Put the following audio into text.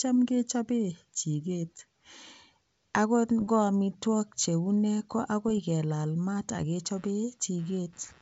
kocham kechobee chiket akot ngo amitwok che unee ko akoi kelal mat akechobee chikeet